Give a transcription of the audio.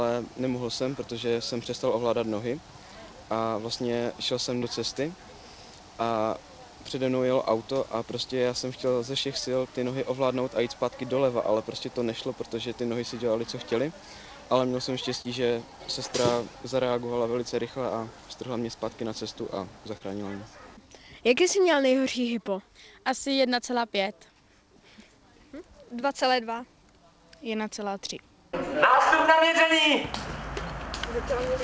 ale nemohl jsem, protože jsem přestal ovládat nohy a vlastně šel jsem do cesty a přede mnou jelo auto a prostě já jsem chtěl ze všech sil ty nohy ovládnout a jít zpátky doleva, ale prostě to nešlo, protože ty nohy si dělali, co chtěli. Ale měl jsem štěstí, že sestra zareagovala velice rychle a strhla mě zpátky na cestu a zachránila mě. Jaký jsi měl nejhorší hypo? Asi 1,5. 2,2. 1,3. Nástup na měření!